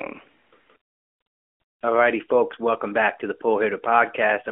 Alrighty, folks, welcome back to the Pull Hitter Podcast.